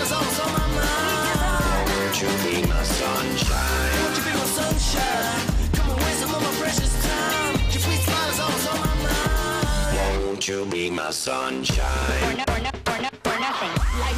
is always on my mind. Won't you be my sunshine? Won't you be my sunshine? Come and waste some of my precious time. Your sweet smile is always on my mind. Won't you be my sunshine? For, no, for, no, for, no, for nothing. Light